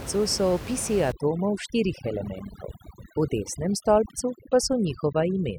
so opisi atomov štirih elementov, v desnem stolpcu pa so njihova imena.